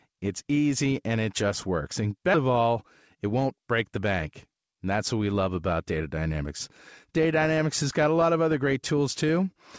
It's easy and it just works. And best of all, it won't break the bank. And that's what we love about Data Dynamics. Data Dynamics has got a lot of other great tools too,